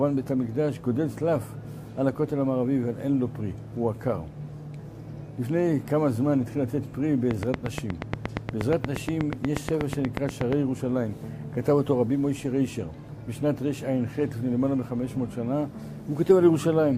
בית המקדש, גודל צלב על הכותל המערבי, ואין לו פרי, הוא עקר. לפני כמה זמן התחיל לתת פרי בעזרת נשים. בעזרת נשים יש ספר שנקרא שערי ירושלים. כתב אותו רבי מוישה ריישר בשנת רע"ח, לפני למעלה מ-500 שנה. הוא כותב על ירושלים.